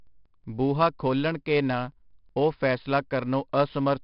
ਬੂਹਾ ਖੋਲ੍ਹਣ ਕਿ ਨਾ, ਉਹ ਫੈਸਲਾ ਕਰਨੋਂ ਅਸਮਰਥ